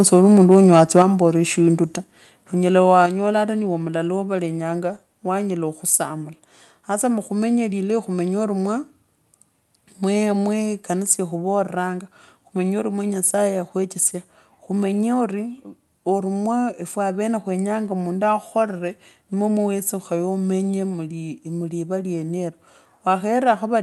shivali vandu voo khutsya khumuvolera shindu ta onyela wanyola ata niwe mulala wavalenyanga wanyela oklhusamule hasa mukhamanye lilai khumenye eri mwa muemwa kanisa ikhuriranga khumonyeori mwe nyasaye ya khwethesyee, khumanye orii ori mwaefwe awene kkwenyanga mundu akhukhore ni mwo mwamwasi wenya omenya vili midimanga iyenovo, khwakhera khevali